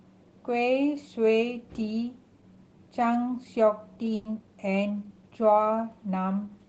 Kwi Siew Tee Chng Seok Tin and Chua Nam